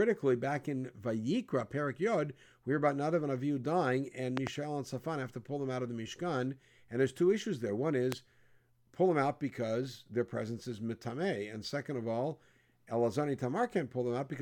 critically, back in Vayikra, Perik Yod, we hear about Nadav and Avihu dying, and Mishael and Safan have to pull them out of the Mishkan. And there's two issues there. One is pull them out because their presence is mitameh. and second of all, Elazani Tamar can't pull them out because